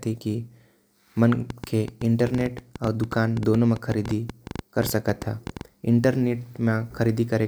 होथे की हमन कही